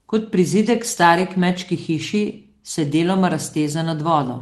Kot prizidek k stari kmečki hiši se deloma razteza nad vodo.